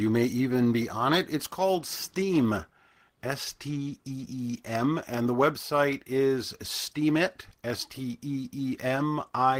you may even be on it. It's called Steem, S T E E M, and the website is steemit, S T E E M I